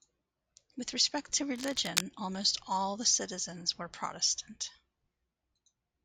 With respect to religion, almost all the citizens were Protestant.